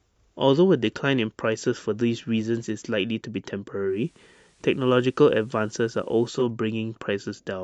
although A decline in prices for these reasons is likely to be temporary technological advances are also bringing prices down